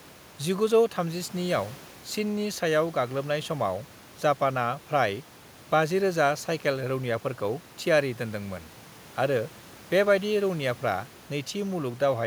"1937 आव चीननि सायाव गाग्लोबनाय समाव जापाना फ्राय 50,000 सायखेल रौनियाफोरखौ थियारि दोनदोंमोन आरो बेबायदि रौनियाफ्रा नैथि मुलुग